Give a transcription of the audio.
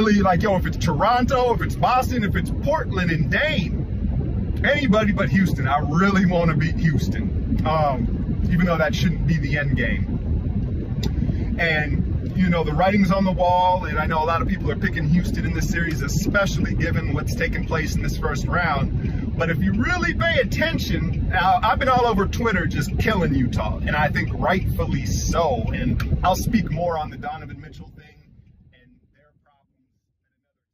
like, yo, if it's Toronto, if it's Boston, if it's Portland and Dane, anybody but Houston, I really want to beat Houston. Um, even though that shouldn't be the end game. And, you know, the writing's on the wall, and I know a lot of people are picking Houston in this series, especially given what's taken place in this first round. But if you really pay attention, uh, I've been all over Twitter just killing Utah, and I think rightfully so. And I'll speak more on the Donovan Mitchell thing and their problems at another